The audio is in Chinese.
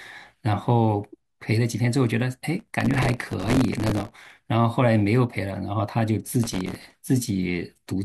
然后陪了几天之后，觉得哎，诶感觉还可以那种。然后后来没有陪了，然后他就自己自己独